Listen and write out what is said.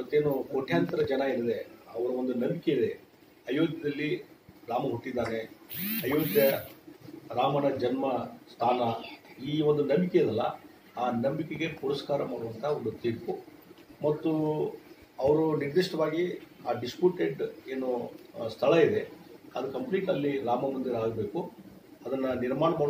ಇವತ್ತೇನು ಕೋಟ್ಯಾಂತರ ಜನ ಇದೆ ಅವರ ಒಂದು ನಂಬಿಕೆ ಇದೆ ಅಯೋಧ್ಯೆಯಲ್ಲಿ ರಾಮ ಹುಟ್ಟಿದ್ದಾನೆ ಅಯೋಧ್ಯೆ ರಾಮನ ಜನ್ಮ ಸ್ಥಾನ ಈ ಒಂದು ನಂಬಿಕೆ ಇದಲ್ಲ ಆ ನಂಬಿಕೆಗೆ ಪುರಸ್ಕಾರ ಮಾಡುವಂಥ ಒಂದು ತೀರ್ಪು ಮತ್ತು ಅವರು ನಿರ್ದಿಷ್ಟವಾಗಿ ಆ ಡಿಸ್ಪ್ಯೂಟೆಡ್ ಏನು ಸ್ಥಳ ಇದೆ ಅದು ಕಂಪ್ಲೀಟ್ ಅಲ್ಲಿ ರಾಮ ಮಂದಿರ ಆಗಬೇಕು ಅದನ್ನು ನಿರ್ಮಾಣ